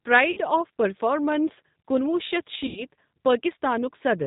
Pride of performance کُنوُہ شیتھ شیت پٲکِستانُک صدٕر۔